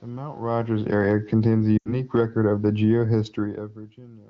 The Mount Rogers area contains a unique record of the geohistory of Virginia.